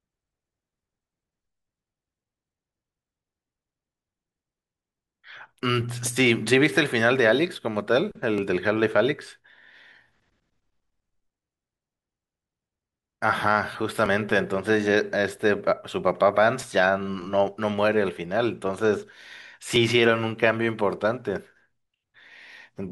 Mm, sí, ¿sí viste el final de Alex como tal? El del Half-Life Alyx. Ajá, justamente. Entonces, ya, este, pa- su papá Vance ya no, no muere al final. Entonces, sí hicieron un cambio importante.